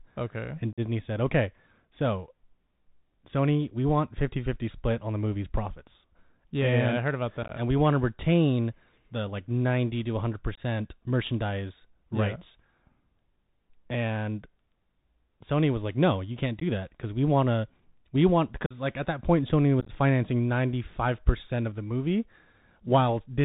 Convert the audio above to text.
Okay. And Disney said, okay, so Sony, we want 50-50 split on the movie's profits. Yeah, and, yeah, I heard about that. And we want to retain the like 90 to 100% merchandise rights. And Sony was like, "No, you can't do that cuz we want to we want cuz like at that point Sony was financing 95% of the movie while